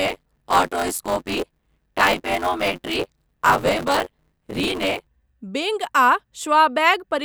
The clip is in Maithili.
ओटोस्कोपी, टाइम्पेनोमेट्री, आ वेबर, रिने, बिंग आ श्वाबैक